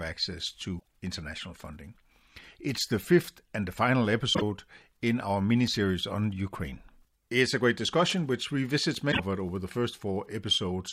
access to international funding. It's the fifth and the final episode in our mini series on Ukraine. It's a great discussion which revisits covered over the first four episodes